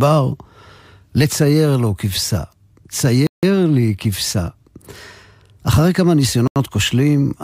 לצייר לו כבשה. צייר לי כבשה. אחרי כמה ניסיונות כושלים,